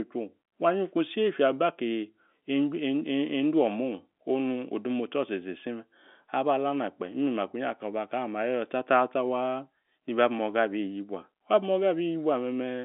ochwi ong wa yung ni ku isi yiefy a ba kende woma ona. onu nodemotsio tsitsi isi me̱